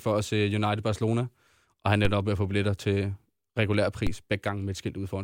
for at se United Barcelona, og han endte op med at få billetter til regulær pris begge gange med et skilt ude foran